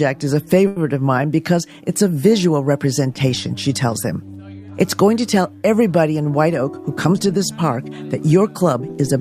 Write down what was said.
is a favorite of mine because it's a visual representation, she tells him. It's going to tell everybody in White Oak who comes to this park that your club is